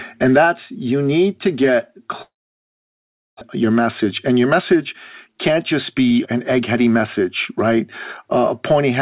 and that's you need to get your message. And your message can't just be an eggheady message, right? a pointy